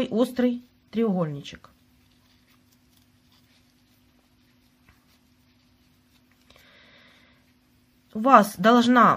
острый треугольничек. У вас должна